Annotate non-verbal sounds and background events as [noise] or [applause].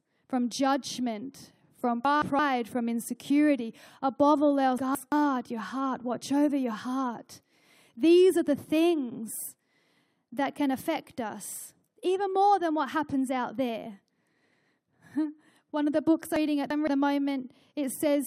from judgment, from pride, from insecurity. Above all else, guard your heart, watch over your heart. These are the things that can affect us even more than what happens out there. [laughs] One of the books I'm reading at the moment, it says,